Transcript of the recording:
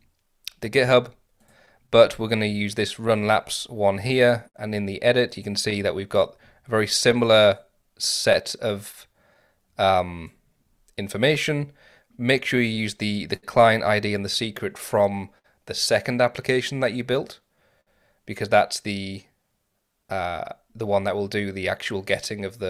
the GitHub, but we're going to use this run laps one here. And in the edit, you can see that we've got a very similar set of um, information. Make sure you use the, the client ID and the secret from the second application that you built, because that's the uh, the one that will do the actual getting of the